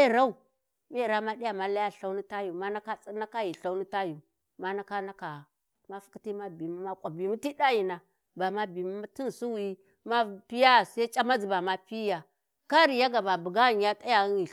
rau, mai ra ma ɗaya ma laya lthauni tayu ma ndaka ma ndaka ghi Lthauni ta yu, ma ndaka ndaka fukhiti ma bimu ma ƙwabimu ti dayina, ba ma bimu ma ƙwabima tin suwuyi ma piya, sai c'amazi ba ma piyiya, kar ya ga ba buga ghum ya t'aya ghum ghi